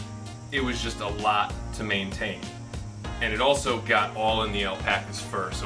it was just a lot to maintain. And it also got all in the alpaca's fur. So